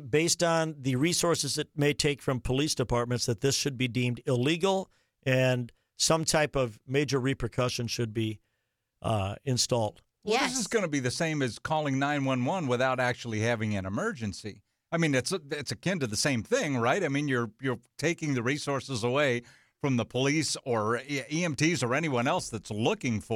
based on the resources it may take from police departments that this should be deemed illegal and some type of major repercussion should be uh, installed? Well, yes. this is going to be the same as calling 911 without actually having an emergency. I mean, it's it's akin to the same thing, right? I mean, you're you're taking the resources away from the police or EMTs or anyone else that's looking for